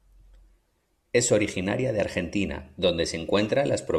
Es originaria de Argentina, donde se encuentra en las